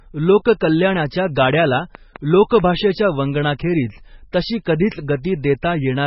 लोककल्याणाच्या गाड्याला लोकभाषेच्या वंगणाखेरीज तशी कधीच गती देता येणार